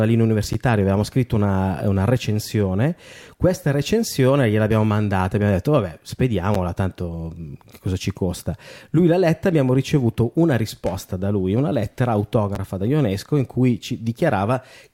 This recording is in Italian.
universitario, avevamo scritto una, una recensione. Questa recensione gliel'abbiamo mandata, e abbiamo detto, vabbè, spediamola, tanto cosa ci costa. Lui l'ha letta, abbiamo ricevuto una risposta da lui, una lettera autografa da Ionesco in cui ci dichiarava